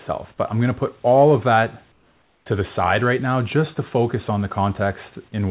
itself. But I'm going to put all of that to the side right now just to focus on the context in